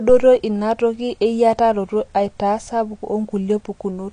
eudoto ina toki eyiataroto aitaa sapuk onkulie pukunot